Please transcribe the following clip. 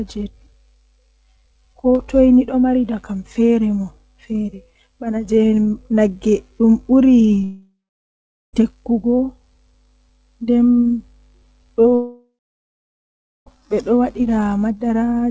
mi wurtina